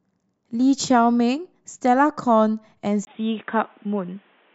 Lee Chiaw Meng Stella Kon and See Chak Mun